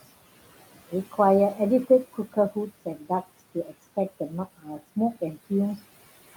require adequate cooker hoods and ducts to extract the smoke and fumes